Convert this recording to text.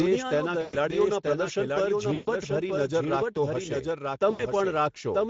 દુનિયાનો દરેક દેશ તેના ખેલાડીઓના પ્રદર્શન પર ઝીણવટ ભરી નજર રાખતો હશે, તમે પણ રાખશો.